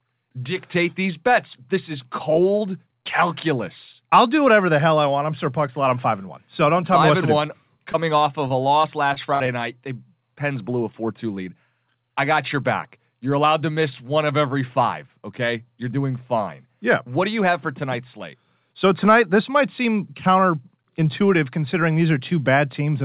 dictate these bets. This is cold calculus. I'll do whatever the hell I want. I'm Sir Pucks a lot. I'm 5 and 1. So don't tell five me what to do. 5 and 1 coming off of a loss last Friday night. They Pens blew a 4-2 lead. I got your back. You're allowed to miss one of every five, okay? You're doing fine. Yeah. What do you have for tonight's slate? So, tonight, this might seem counterintuitive considering these are two bad teams